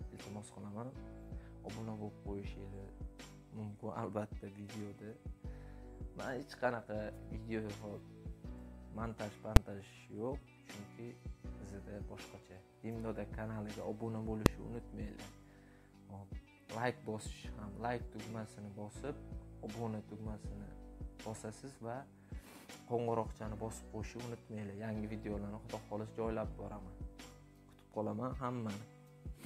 iltimos qilaman obuna bo'lib qo'yishinglar mumkin albatta videoda man hech qanaqa video hop montaj pantaj yo'q chunki bizda boshqacha imdoda kanaliga obuna bo'lishni unutmanglar layk bosish ham layk tugmasini bosib obuna tugmasini bosasiz va qo'ng'iroqchani bosib qo'yishni unutmanglar yangi videolarni xudo xohlasa joylab boraman kutib qolaman hammani